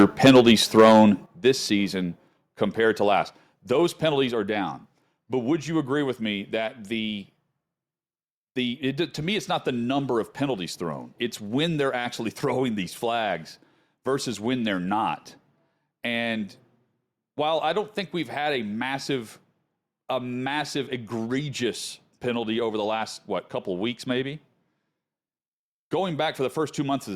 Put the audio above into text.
penalties thrown this season compared to last. Those penalties are down. But would you agree with me that the the it, to me it's not the number of penalties thrown. It's when they're actually throwing these flags versus when they're not. And while I don't think we've had a massive a massive egregious penalty over the last what couple weeks maybe going back for the first two months of the